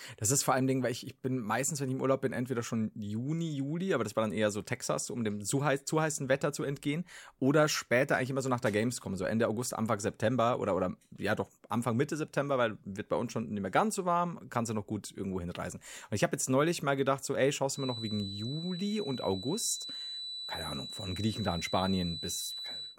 Das ist vor allem Dingen, weil ich, ich bin meistens, wenn ich im Urlaub bin, entweder schon Juni, Juli, aber das war dann eher so Texas, um dem zu, heiß, zu heißen Wetter zu entgehen, oder später eigentlich immer so nach der Gamescom, so Ende August, Anfang September oder, oder ja doch Anfang Mitte September, weil wird bei uns schon nicht mehr ganz so warm, kannst du noch gut irgendwo hinreisen. Und ich habe jetzt neulich mal gedacht, so ey, schaust du mir noch wegen Juli und August, keine Ahnung, von Griechenland, Spanien bis,